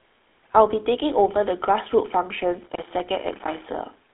I'll be taking over the grassroots functions as second adviser